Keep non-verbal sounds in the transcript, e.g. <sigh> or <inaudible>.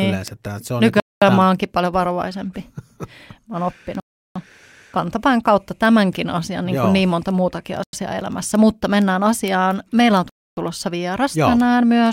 yleensä. se on Nykyään niin mä oonkin paljon varovaisempi. <laughs> Mä oon oppinut kantapään kautta tämänkin asian, niin kuin Joo. niin monta muutakin asiaa elämässä. Mutta mennään asiaan. Meillä on tulossa vieras Joo. tänään myös,